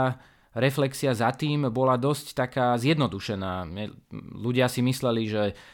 reflexia za tým bola dosť taká zjednodušená. Ľudia si mysleli, že,